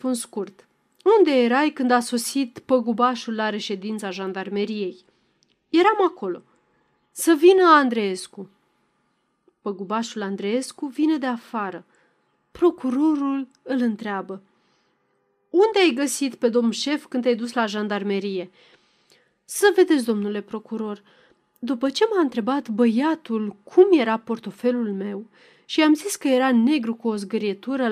scurt. Unde erai când a sosit păgubașul la reședința jandarmeriei? Eram acolo. Să vină Andreescu. Păgubașul Andreescu vine de afară – Procurorul îl întreabă. Unde ai găsit pe domn șef când te-ai dus la jandarmerie? Să vedeți, domnule procuror, după ce m-a întrebat băiatul cum era portofelul meu și am zis că era negru cu o zgârietură